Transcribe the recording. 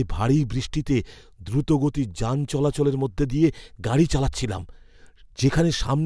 ভারী বৃষ্টিতে দ্রুতগতির যান চলাচলের মধ্যে দিয়ে গাড়ি চালাচ্ছিলাম যেখানে সামনে